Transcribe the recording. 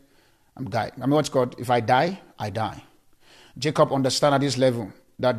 I'm die. I mean, what's called, if I die, I die. Jacob understand at this level that